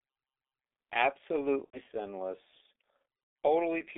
absolutely sinless, totally